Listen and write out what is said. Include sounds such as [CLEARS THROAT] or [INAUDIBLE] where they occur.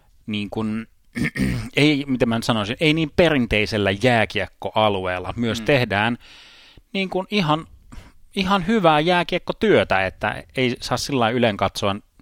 niin kuin, [CLEARS THROAT] ei, miten mä sanoisin, ei niin perinteisellä jääkiekkoalueella myös mm. tehdään niin kuin ihan, ihan hyvää jääkiekkotyötä, että ei saa sillä ylen katsoa